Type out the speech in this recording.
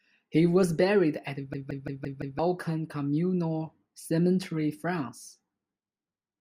He was buried at Villers-Faucon Communal Cemetery, France.